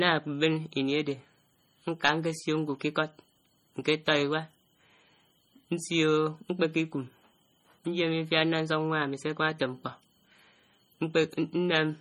ná bèn ini ádè nkaa nkè siò nwuo k'ikòt, nke tó iwá nsiò mkpèkè ikum nyèm ifiá sè ndàd nsòk nwàn ámi sè ákámá átèm mkpò mkpèkè nnàm,